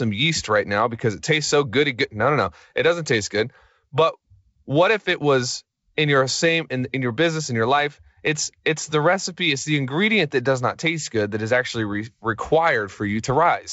some yeast right now because it tastes so good. No, no, no. It doesn't taste good. But what if it was in your same in, in your business, in your life, it's it's the recipe, it's the ingredient that does not taste good that is actually re- required for you to rise.